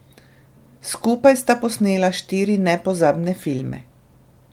Skupaj sta posnela štiri nepozabne filme.